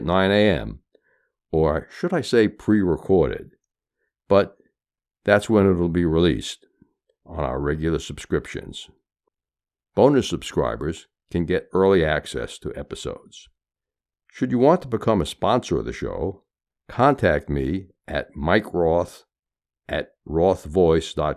9 a.m., or should I say pre recorded? But that's when it'll be released on our regular subscriptions. Bonus subscribers can get early access to episodes. Should you want to become a sponsor of the show, contact me at Mike Roth at rothvoice.com.